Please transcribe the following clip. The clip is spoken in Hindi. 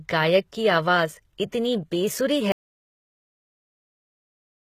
गायक की आवाज़ इतनी बेसुरी है